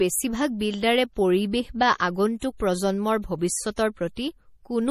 বেছিভাগ বিল্ডাৰে পৰিৱেশ বা আগন্তুক প্ৰজন্মৰ ভৱিষ্যতৰ প্ৰতি কোনো